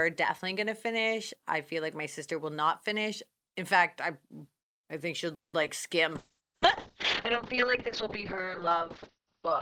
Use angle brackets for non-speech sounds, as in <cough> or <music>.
definitely going to finish. I feel like my sister will not finish. In fact, I I think she'd like skim. <laughs> I don't feel like this will be her love book.